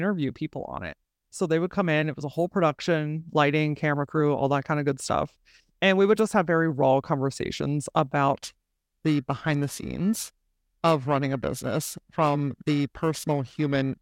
interview people on it. So they would come in, it was a whole production, lighting, camera crew, all that kind of good stuff. And we would just have very raw conversations about the behind the scenes of running a business from the personal human